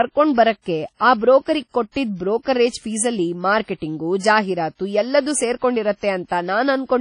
ಕರ್ಕೊಂಡ್ಬರಕ್ಕೆ ಆ ಬ್ರೋಕರಿಗ್ ಕೊಟ್ಟಿದ್ದ್ ಬ್ರೋಕರೇಜ್‌ ಫೀಸಲ್ಲಿ ಮಾರ್ಕೆಟಿಂಗು, ಜಾಹೀರಾತು ಎಲ್ಲದೂ ಸೇರ್ಕೊಂಡಿರುತ್ತೆ ಅಂತ ನಾನ್‌